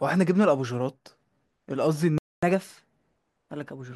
واحنا جبنا الابوجرات قصدي النجف قال لك ابوجرات